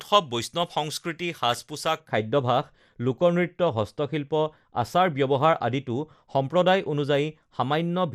উৎসৱ বৈষ্ণৱ সংস্কৃতি সাজ-পোছাক খাদ্যভাস লোকনৃত্য হস্তশিল্প আচাৰ-ব্যৱহাৰ আদিতো সম্প্ৰদায় অনুযায়ী সামান্য